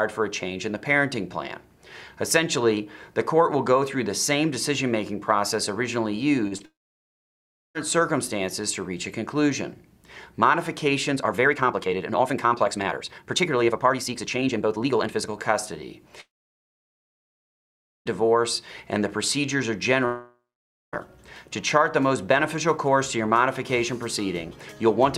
for a change in the parenting plan. Essentially, the court will go through the same decision making process originally used, current circumstances to reach a conclusion. Modifications are very complicated and often complex matters, particularly if a party seeks a change in both legal and physical custody. divorce, and the procedures are generally To chart the most beneficial course to your modification proceeding, you'll want